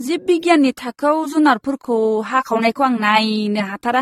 जिब बिगियाननि थाखोयाव जुनारफोरखौ हाखावनायखौ आं नायनो हाथारा।